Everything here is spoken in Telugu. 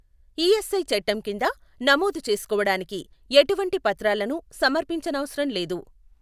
ఇఎస్ఐ చట్టం కింద నమోదు చేసుకోవడానికి ఎటువంటి పత్రాలను సమర్పించనవసరం లేదు.